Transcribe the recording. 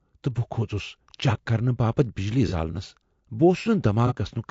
تہٕ بہٕ كھوژس چیک کرنہٕ باپت بِجلی زالنس ۔ بہٕ اوسُس نٕہ دھماكہٕ گژھنُك